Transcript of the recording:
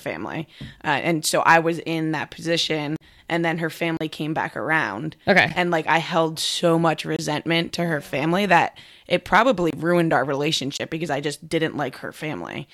family, uh, and so I was in that position. And then her family came back around. Okay. And like I held so much resentment to her family that it probably ruined our relationship because I just didn't like her family.